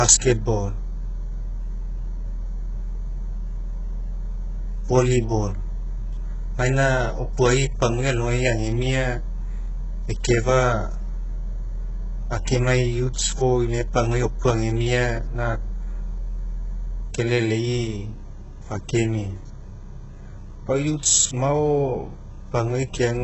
basketball volleyball gaina opuai pagua alogai agemia ekefa'a akemai youths fou inae paguai paguai opua agemia gaina kelelei fakemia. Pau youths mao paguai keagu